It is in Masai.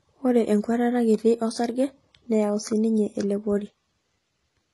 Ore enkuatata kiti osarge neyau sii ninye elepori.